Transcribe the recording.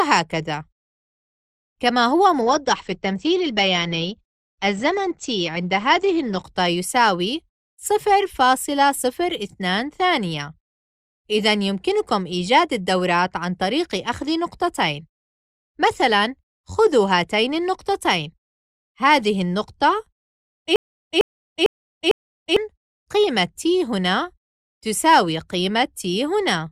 وهكذا كما هو موضح في التمثيل البياني الزمن t عند هذه النقطة يساوي 0.02 ثانية إذا يمكنكم إيجاد الدورات عن طريق أخذ نقطتين مثلاً خذوا هاتين النقطتين هذه النقطة قيمة t هنا تساوي قيمة t هنا